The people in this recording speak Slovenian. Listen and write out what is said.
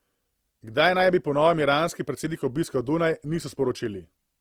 Kdaj naj bi po novem iranski predsednik obiskal Dunaj, niso sporočili.